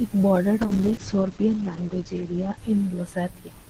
it bordered on the Sorbian language area in Lusatia.